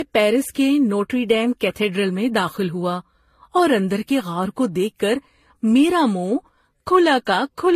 Paris کے Notre Dame cathedral میں داخل ہوا، اور اندر کے غار کو دیکھ کر میرا منہ کھلا کا کھلا